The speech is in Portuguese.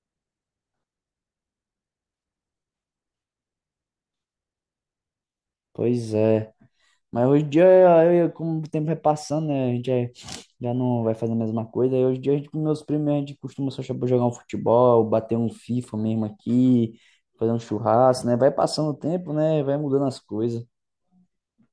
Pois é. Mas hoje em dia, eu, eu- como o tempo vai passando, né? A gente é- já não vai fazer a mesma coisa. Aí hoje em dia, a gente, com meus primos, a gente costuma só jogar um futebol, bater um FIFA mesmo aqui, fazer um churrasco, né? Vai passando o tempo, né? Vai mudando as coisas.